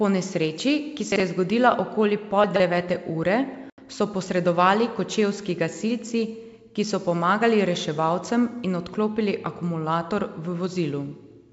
Po nesreči, ki se je zgodila okoli pol devete ure, so posredovali kočevski gasilci, ki so pomagali reševalcem in odklopili akumulator v vozilu.